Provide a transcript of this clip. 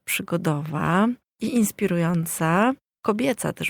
przygodowa i inspirująca, kobieca też